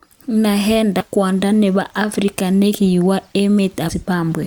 Nahenda, Kwondo nepo afrika nekiwal emer ap zimbabwe.